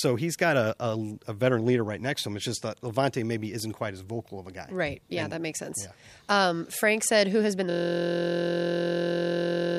so he's got a, a, a, veteran leader right next to him. It's just that Lavonte maybe isn't quite as vocal of a guy. Right. Yeah, and, that makes sense. Yeah. Um, Frank said, Who has been the